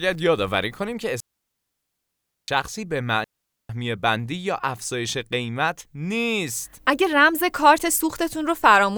باید یادآوری کنیم که شخصی به معنی سهمی بندی یا افزایش قیمت نیست. اگه رمز کارت سوختتون رو فراموش